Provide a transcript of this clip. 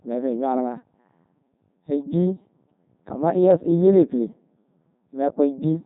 me veŋ bmi nan agbi kama eyi zhon eyi le ble me kpo agbi